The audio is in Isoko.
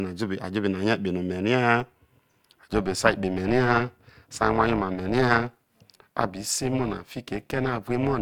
a jo obei na rie kpe no me rie ha a jo obei sai kpe me̱ rie ha so a hwa rie oma me̱ rie ha a bi se emo na fiki eke ro a vu emo